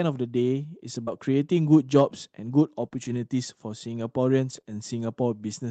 end of the day it's about creating good jobs and good opportunities for Singaporeans and Singapore